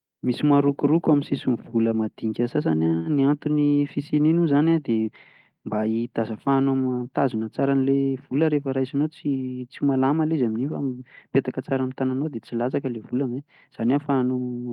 Misy marokoroko eo amin'ny sisin'ny vola madinika sasany an, ny anton'ny fisian'iiny moa izany an dia mba ahafahanao mitazona tsara an'ilay vola rehefa raisinao tsy malama ilay izy amin'iny fa mipetaka tsara amin'ny tananao de tsy latsaka le vola amin'iny. Izany hoe ahafahanao